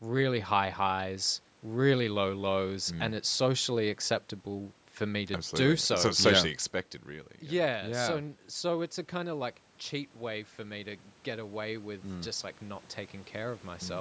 really high highs really low lows mm. and it's socially acceptable for me to Absolutely. do so. So it's socially yeah. expected, really. Yeah. Yeah, yeah. So so it's a kind of like cheat way for me to get away with mm. just like not taking care of mm. myself